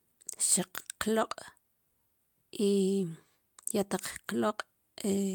xaq qloq' i ya taq qloq'